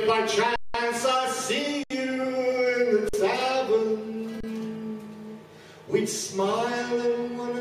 by chance I see you in the tavern, we'd smile at one